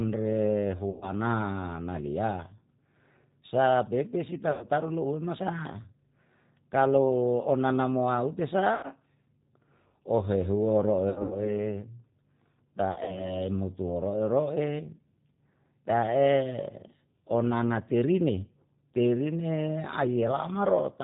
re hulana naliya, sa pepesi taru taru lu unma sa'a. Kalu onanamoaute sa'a, ohe huoro eroe, ta e mutuwo roe roe, ta e onana terine, terine aiye la'maro